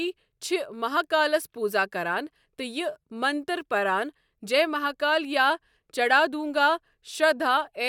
چھےٚ مہاکالس پوزا کران تہٕ یہِ منتر پران جے مہاکال یا چڑھ وادونگا شردھا اے